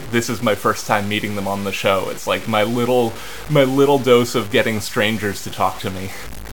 this is my first time meeting them on the show it's like my little my little dose of getting strangers to talk to me